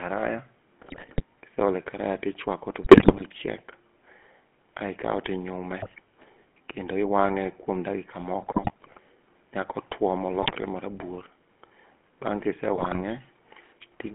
karaya, kiseolo eikaraya tichwake obedo mochiek. ae ikawe ti nyume kendo iwang'e kuom dakika moko nyaka otuo molokre marabuor. Bang' kise wang'e,